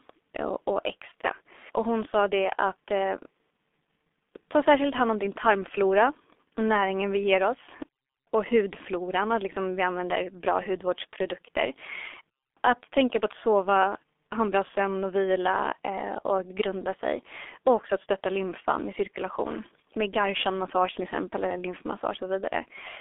och, och, extra. Och hon sa det att eh, ta särskilt hand om din tarmflora och näringen vi ger oss och hudfloran, att liksom vi använder bra hudvårdsprodukter. Att tänka på att sova, ha en bra sömn och vila eh, och grunda sig. Och också att stötta lymfan med cirkulation. Med garshan massage till exempel, eller lymfmassage och så vidare.